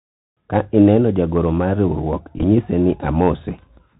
ka ineno jagoro mar riwruok , inyise ni amose